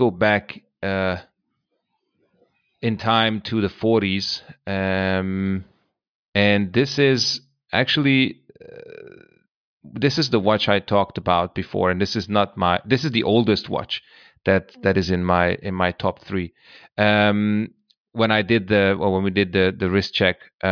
go back uh in time to the 40s. Um, and this is actually. Uh, this is the watch I talked about before, and this is not my. This is the oldest watch that that is in my in my top three. Um, when I did the when we did the the wrist check,